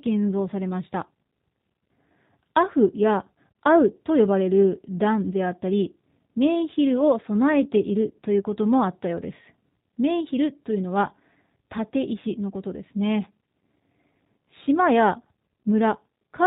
建造されました。アフや合うと呼ばれる段であったりメンヒルを備えているということもあったようですメンヒルというのは縦石のことですね島や村家